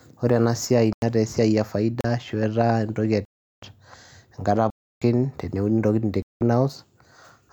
ore ena siai netaa esiai efaida ashu etaa entoki enkata pookin teneuni ntokitin te greenhouse amu